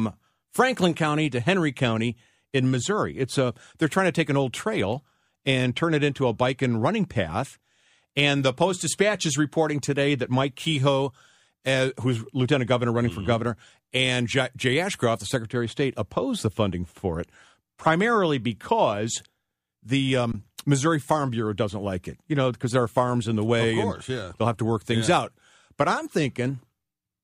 Franklin County to Henry County in Missouri. It's a they're trying to take an old trail and turn it into a bike and running path. And the Post Dispatch is reporting today that Mike Kehoe, uh, who's lieutenant governor running mm-hmm. for governor, and J- Jay Ashcroft, the Secretary of State, oppose the funding for it, primarily because the um, Missouri Farm Bureau doesn't like it. You know, because there are farms in the way, course, and yeah. they'll have to work things yeah. out. But I'm thinking